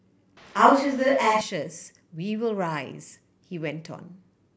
out of the ashes we will rise he went on